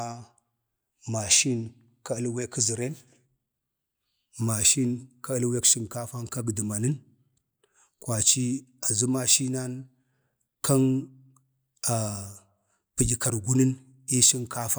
mashinkə alwe kəzəran, mashine kag əlwee shinkafa kak dəmanə, kwaci azə mashinan kan pdya kargunən ii sənkafen